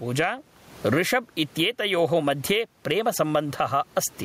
पूजा, ऋषभ् इत्येतयोः मध्ये प्रेमसम्बन्धः अस्ति